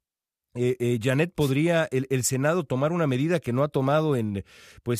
eh, eh, Janet, podría el, el, Senado tomar una medida que no ha tomado en, pues